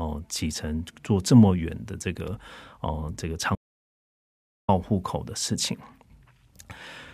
哦启程做这么远的这个哦这个长报户口的事情。